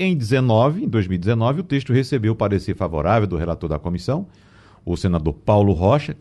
em 19, em 2019, o texto recebeu parecer favorável do relator da comissão, o senador Paulo Rocha, que